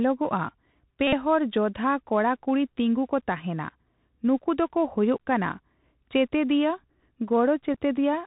ᱧᱮᱞᱚᱜᱼᱟ, ᱯᱮ ᱦᱚᱲ ᱡᱚᱫᱷᱟ ᱠᱚᱲᱟ ᱠᱚᱬᱨᱮ ᱛᱤᱸᱜᱩ ᱠᱚ ᱛᱟᱦᱮᱸᱱᱟ, ᱱᱚᱠᱩ ᱫᱚᱠᱚ ᱦᱳᱭᱳᱜ ᱠᱟᱱᱟ ᱪᱮᱛᱮᱫᱤᱭᱟᱹ, ᱜᱚᱲᱚ ᱪᱮᱛᱮᱫᱤᱭᱟᱹ